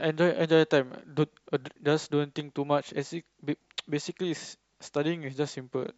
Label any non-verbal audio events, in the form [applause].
enjoy enjoy your time don't just don't think too much as in [noise] basically studying is just simple